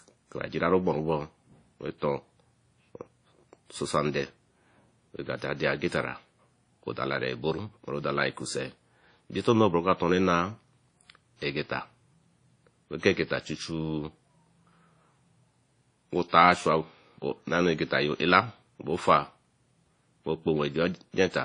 obaci gera por runrun aton sosande akate agetarah. but dalaboru dalacussan. Intéto bra okaton anah egeta neegeta chuch Otason nanogetayo atıla bufar we spo wen getta